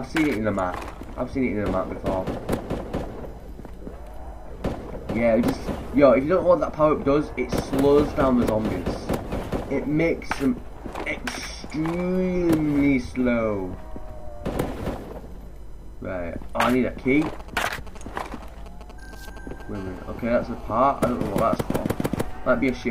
seen it in the map. I've seen it in the map before. Yeah, just... Yo, if you don't know what that power-up does, it slows down the zombies. It makes them extremely slow. Right, oh, I need a key. Wait a minute, okay, that's a part. I don't know what that's for. Might be a shield